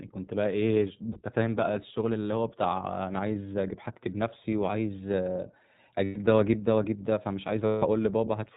كنت بقى ايه ج- انت فاهم بقى الشغل اللي هو بتاع انا عايز اجيب حاجتي بنفسي وعايز آه، اجيب ده واجيب ده واجيب ده فمش عايز اقول لبابا هات